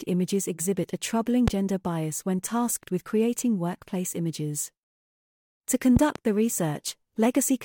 images exhibit a troubling gender bias when tasked with creating workplace images. To conduct the research, Legacy